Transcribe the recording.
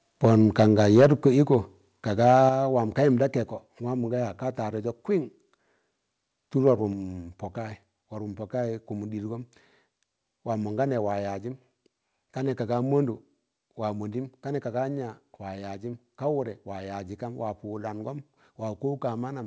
pọn kan ga yẹrụkkọ ịkọ, ka ga wam kayịm da kẹkọ, a wam mọn ga ya ka taan rẹzọ kwin, tụl wọrpụm pọ kayị, tụl wọrpụm pọ kayị, wọrpụm pọ kayị kụmụn ɗịlgọm, wam mọn ganẹ wa yaajịm, kanẹ ka gan mọndụ wa mọndịm, kanẹ ka gann'ya wa yajịm, kawụ dẹ wa yajị kam, wa pụ' langọm, wa kọụ kaa manam,